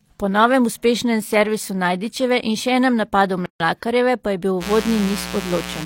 Po novem uspešnem servisu Najdičeve in še enem napadu Mlakarjeve pa je bil uvodni niz odločen.